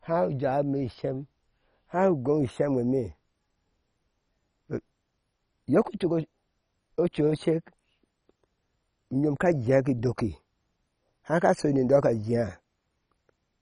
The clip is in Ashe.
hauja ime ishem hau ugɔ ŋi isheu eme yoku tuk ocu ocek unyom ka jea ji doki háka shooi ni indoka jea